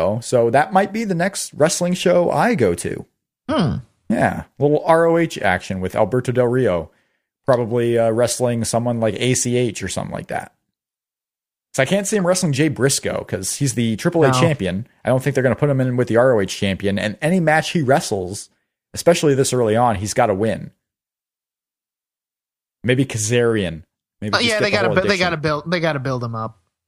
So that might be the next wrestling show I go to. Hmm. Yeah, little ROH action with Alberto Del Rio, probably uh, wrestling someone like ACH or something like that. So I can't see him wrestling Jay Briscoe because he's the AAA no. champion. I don't think they're going to put him in with the ROH champion. And any match he wrestles, especially this early on, he's got to win. Maybe Kazarian. Maybe oh, yeah, they got to they got to build they got to build him up.